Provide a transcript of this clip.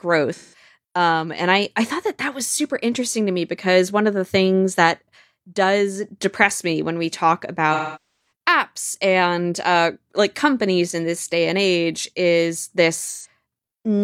growth. Um, and I, I thought that that was super interesting to me because one of the things that does depress me when we talk about apps and uh, like companies in this day and age is this